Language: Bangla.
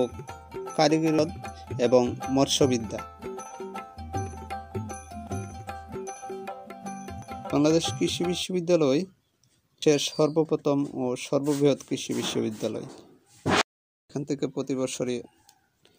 কারিগরি এবং মৎস্যবিদ্যা বাংলাদেশ কৃষি বিশ্ববিদ্যালয় দেশের সর্বপ্রথম ও সর্ববৃহৎ কৃষি বিশ্ববিদ্যালয় এখান থেকে প্রতি বছরই